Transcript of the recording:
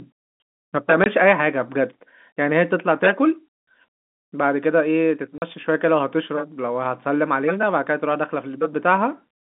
ما بتعملش اي حاجه بجد يعني هي تطلع تاكل بعد كده ايه تتمشى شويه كده لو هتشرب لو هتسلم علينا بعد كده تروح داخله في البيت بتاعها